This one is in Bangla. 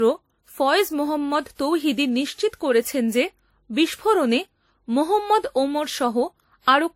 ফয়েজ মোহাম্মদ তৌহিদি নিশ্চিত করেছেন যে বিস্ফোরণে মোহাম্মদ ওমরসহ আরো